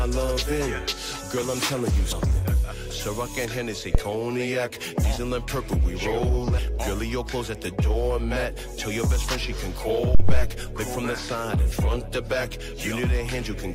love in. Girl, I'm telling you something. Ciroc and Hennessy, cognac, diesel and purple, we roll that. Girlie, your clothes at the doormat. Tell your best friend she can call back. Lick from the side and front to back. You need a hand, you can